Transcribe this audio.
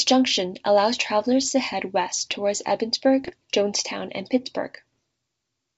junction allows travelers to head west towards Ebensburg, Johnstown, and Pittsburgh.